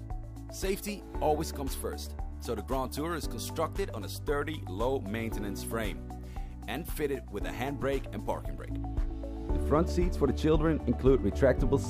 Safety always comes first, so the Gran Tour is constructed on a sturdy, low-maintenance frame and fitted with a handbrake and parking brake. The front seats for the children include retractable